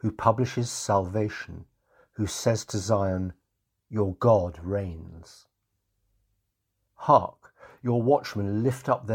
who publishes salvation, who says to Zion, Your God reigns. Hark! Your watchmen lift up their